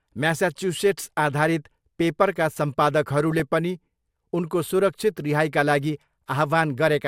Massachusetts आधारित पेपरका सम्पादकहरूले पनि उनको सुरक्षित रिहाइका लागि आह्वान गरेका